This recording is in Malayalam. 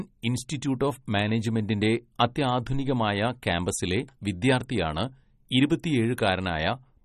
ഇൻസ്റ്റിറ്റ്യൂട്ട് ഓഫ് മാനേജ്മെൻ്റിൻ്റെ അത്യാധുനികമായ ക്യാമ്പസിലെ വിദ്യാർത്ഥിയാണ് ഇരുപത്തിയേഴുകാരനായ